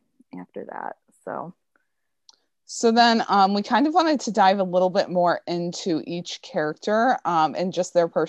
after that so so then um, we kind of wanted to dive a little bit more into each character um, and just their